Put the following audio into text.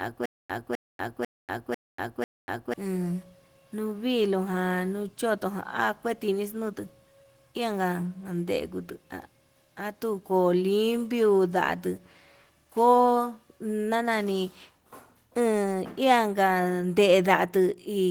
ha enn nuu vilujan nuu choto kue tixni nutu ianka nanejutu atuu ko limpio, ndatu koo nanani an ianka kendatu hi